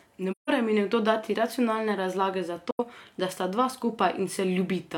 Ne more mi nekdo dati racionalne razlage za da sta dva skupaj in se ljubita!